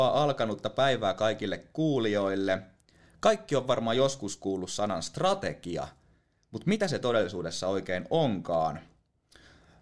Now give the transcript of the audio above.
alkanutta päivää kaikille kuulijoille. Kaikki on varmaan joskus kuullut sanan strategia, mutta mitä se todellisuudessa oikein onkaan?